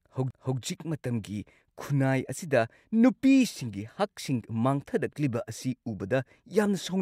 ꯍꯧꯖꯤꯛ ꯃꯇꯝꯒꯤ ꯈꯨꯟꯅꯥꯏ ꯑꯁꯤꯗ ꯅꯨꯄꯤꯁꯤꯡꯒꯤ ꯍꯛꯁꯤꯡ ꯃꯥꯡꯊꯔꯛꯂꯤꯕ ꯑꯁꯤ ꯎꯕꯗ ꯌꯥꯝꯅ